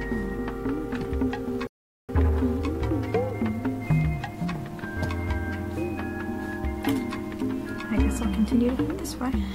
continue this way.